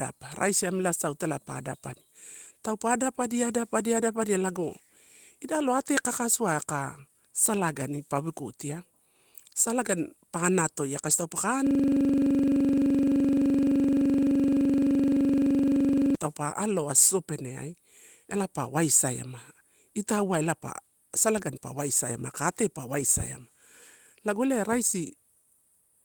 raisi amela sasau ela pa adapadia. Taupa adapadia, adapadia, adapadia lago, ida loai ate kakasuai aka salagoni pa wikutia, salagani pa anatoia taupe ka aloa sosopeneai ela pa waisaiama, itauai ela salagani aka ate pa waisaiama, lago elai ia raisi.